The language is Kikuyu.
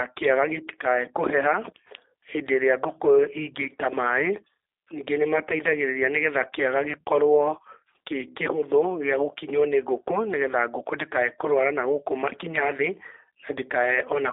kiaga gĩtikae kũheha, hĩndĩ-ĩrĩa ngũkũ ingĩita maĩ. Ningĩ nĩmateithagĩrĩria nĩgetha kiaga gĩkorũo, kĩ kĩhũthũ gĩa gũkinyũo nĩ ngũkũ, nĩgetha ngũkũ ndĩkae kũrũara na gũkũ makinya thĩ, na ndĩkae ona